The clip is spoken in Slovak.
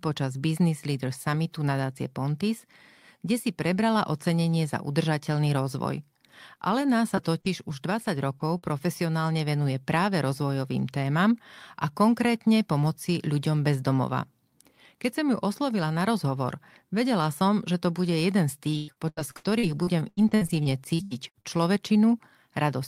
počas Business Leaders Summitu nadácie Pontis, kde si prebrala ocenenie za udržateľný rozvoj. Alena sa totiž už 20 rokov profesionálne venuje práve rozvojovým témam a konkrétne pomoci ľuďom bez domova. Keď som ju oslovila na rozhovor, vedela som, že to bude jeden z tých, počas ktorých budem intenzívne cítiť človečinu, radosť